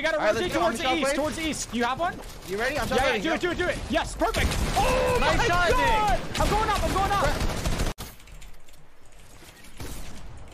gotta rotate right, towards the east, towards the east. You have one? You ready? I'm yeah, yeah, do it, do it, do it. Yes, perfect. Oh nice my shot, god! Nick. I'm going up, I'm going up.